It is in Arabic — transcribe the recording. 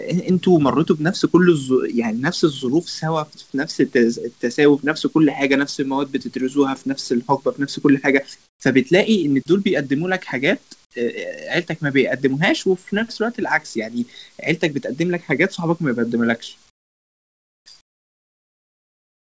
إن- انتوا مريتوا بنفس كل الظ... يعني نفس الظروف سوا في في نفس التز... التساوي في نفس كل حاجه نفس المواد بتدرسوها في نفس الحقبه في نفس كل حاجه فبتلاقي ان دول بيقدموا لك حاجات آه، عيلتك ما بيقدموهاش وفي نفس الوقت العكس يعني عيلتك بتقدم لك حاجات صحابك ما بيقدملكش